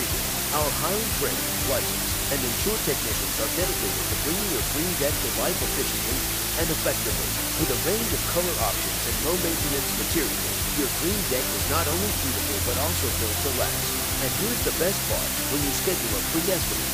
vision. Our highly trained, licensed, and insured technicians are dedicated to bringing your dream deck to life efficiently and effectively. With a range of color options and low maintenance materials, your dream deck is not only beautiful but also built to last. And here's the best part when you schedule a free estimate